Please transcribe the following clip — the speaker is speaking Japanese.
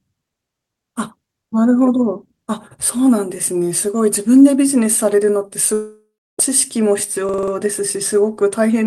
あ、なるほど。あ、そうなんですね。すごい。自分でビジネスされるのってす知識も必要ですし、すごく大変